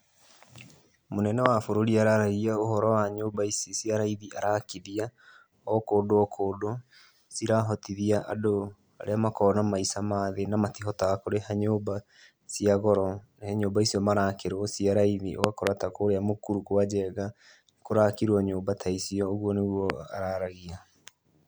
Mũnene wa bũrũri araragia ũhoro wa nyũmba ici cia raithi arakithia o kũndũ o kũndũ. Cirahotithia andũ arĩa makoragwo na maica ma thĩ na matihotaga kũrĩha nyũmba cia goro he nyumba icio marakĩrwo cia raithi ũgakora ta kũrĩa mũkuru kwa Njenga kũrakirwo nyũmba ta icio. ũguo nĩguo araragia.